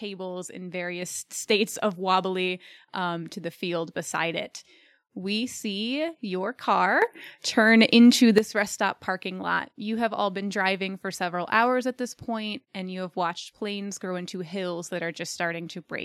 tables in various states of wobbly um, to the field beside it. We see your car turn into this rest stop parking lot. You have all been driving for several hours at this point, and you have watched plains grow into hills that are just starting to break